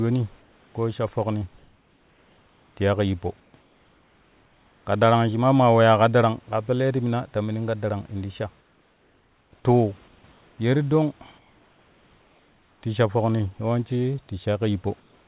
kiwoni ko sha fokni ti yai ka yippo ka darang shi man ma weya ka darang pelle ti mina ta minin ka darang in sha to ye ti dong ti sha fokni yawanci ri shai ka yippo